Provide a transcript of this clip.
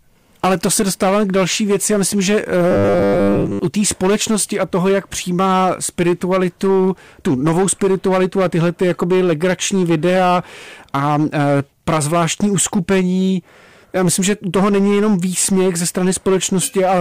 Ale to se dostáváme k další věci. Já myslím, že uh, u té společnosti a toho, jak přijímá spiritualitu, tu novou spiritualitu a tyhle ty jakoby legrační videa a uh, prazvláštní uskupení, já myslím, že toho není jenom výsměch ze strany společnosti,